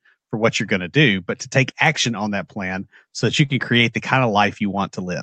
for what you're going to do, but to take action on that plan so that you can create the kind of life you want to live.